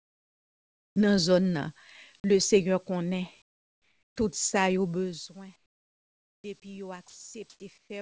Nan zon nan. Le segyor konen. Tout sa yo bezon. Depi yo aksepte fey